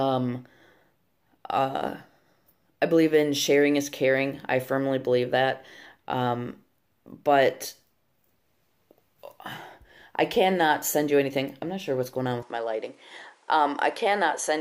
um uh, I believe in sharing is caring. I firmly believe that. Um, but I cannot send you anything. I'm not sure what's going on with my lighting. Um, I cannot send